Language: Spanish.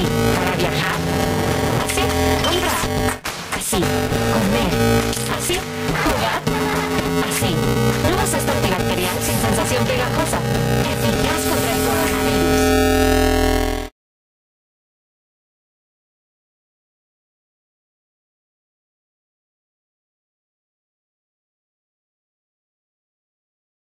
Para viajar así. Comprar así. Comer así. Jugar así. Nuevo cesto antibacterial sin sensación pegajosa. Eficaz contra el coronavirus.